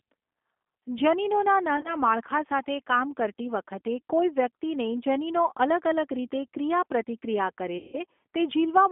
જનીનોના નાના માળખા સાથે કામ કરતી વખતે કોઈ વ્યક્તિને જનીનો અલગ અલગ રીતે ક્રિયાપ્રતિક્રિયા કરે છે તે ઝીલવા